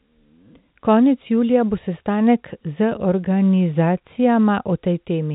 Konec julija bo sestanek z organizacijama o tej temi.